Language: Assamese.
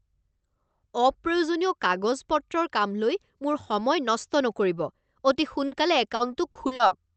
অপ্ৰয়োজনীয় কাগজ পত্ৰৰ কাম লৈ মোৰ সময় নষ্ট নকৰিব। অতি সোনকালে একাউণ্টটো খোলক!